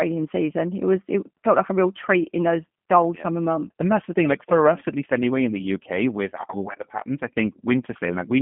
season. It was it felt like a real treat in those dull yeah. summer months. And that's the thing, like for us at least anyway in the UK with our weather patterns, I think winter sailing, like we